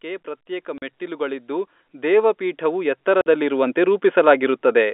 ಪ್ರತ್ಯೇಕ ಮೆಟ್ಟಿಲುಗಳಿದ್ದು ದೇವಪೀಠವು ಎತ್ತರದಲ್ಲಿರುವಂತೆ ರೂಪಿಸಲಾಗಿರುತ್ತದೆ.